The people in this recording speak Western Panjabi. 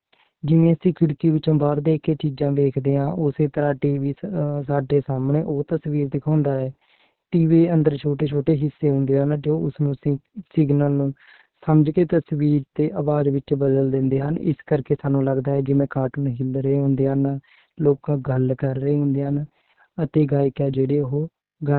جیویں کھڑکی توں باہر تصویراں ویکھ سکدے آں، ٹی وی وی ایداں دا طریقہ ہے تصویراں دکھاؤندا۔ ٹی وی دے چھوٹے چھوٹے حصے ہوندے نیں جو سگنل نوں آواز وچ بدل کے تے سگنل نوں سمجھ کے تصویر تے آواز وی دکھاؤندے نیں۔ مینوں ایہہ نہیں لگدا کہ کارٹون وچ لگے چل دے نیں، اوہ آج کل